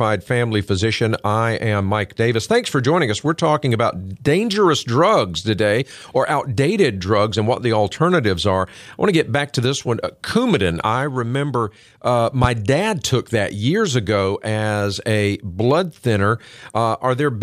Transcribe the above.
family physician. I am Mike Davis. Thanks for joining us. We're talking about dangerous drugs today or outdated drugs and what the alternatives are. I want to get back to this one. Uh, Coumadin, I remember uh, my dad took that years ago as a blood thinner. Uh, are there